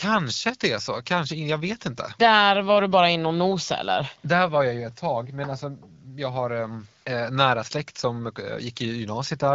kanske att det är så. Kanske, jag vet inte. Där var du bara inne och nosade eller? Där var jag ju ett tag. Men alltså, jag har ehm, eh, nära släkt som eh, gick i gymnasiet där.